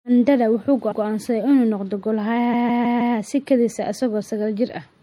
Mandanda wuxuu go'aansaday inuu noqdo goolhayaha si kadis ah isagoo sagaal jir ah.